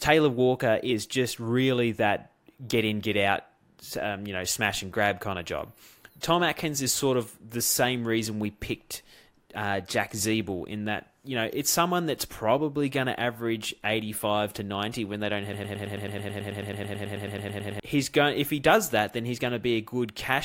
Taylor Walker is just really that get in, get out, um, you know, smash and grab kind of job. Tom Atkins is sort of the same reason we picked uh, Jack Ziebell in that you know it's someone that's probably going to average 85 to 90 when they don't have he's going if he does that then he's going to be a good cash